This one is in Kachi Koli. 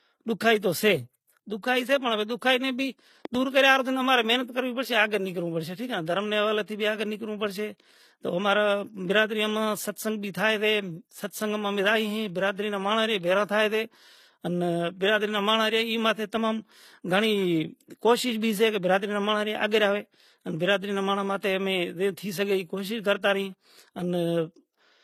دُکھ آئے تو سے۔ دُکھ آئے سے ، دُکھ آئے نا بھی دور کریا ھت ہمیں محنت بھی کروی پڑشے نی آگے بھی کروی پڑشے نی ٹھیک ھے نا۔ دھرم نے واڑا تھی آگے نکل ووں پڑشے تو امارا برادریوں ما ستسن بھی تھائے سے۔ ستسن ما امے جائیے ھے ، برادری نا ماڑں بھی بھیگا تھائے تھے۔ انا برادری نا ماڑں ای ماتے تمم گھنڑی کوشش بھی سے کہ برادری نا ماڑں آگڑ آوے۔ انا برادری نا ماڑں ماتے امے ریتھ ہی سلئی کوشش کرتا رہی۔ اننا